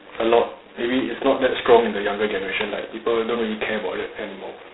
a lot maybe it's not that strong in the younger generation like people don't really care about that anymore